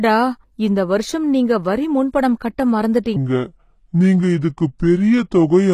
அடடா, இந்த வருஷம் நீங்க வரி முன்பணம் கட்ட மறந்துட்டீங்க! நீங்க இதுக்குப் பெரிய தொகை